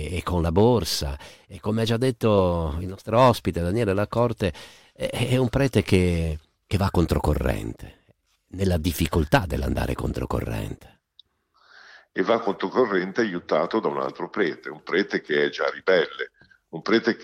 e con la borsa. E come ha già detto il nostro ospite Daniele Lacorte, è, è un prete che, che va controcorrente, nella difficoltà dell'andare controcorrente e va controcorrente aiutato da un altro prete, un prete che è già ribelle, un prete